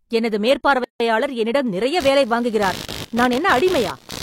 எனது மேற்பார்வையாளர் என்னிடம் நிறைய வேலை வாங்குகிறார், நான் என்ன அடிமையா?